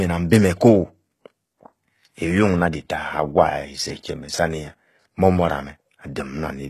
nami bi mekooh iwui-nah-dei-tah oh a-gwah yi-seh-chie-meh Sani-yah! mor-mor-rah ah-meh, adam-nah-nibi